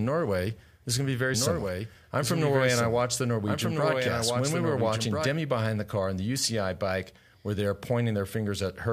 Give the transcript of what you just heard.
Norway, this is going to be very similar. I'm from Norway and I watched the Norwegian broadcast. When we were watching Demi behind the car and the UCI bike where they are pointing their fingers at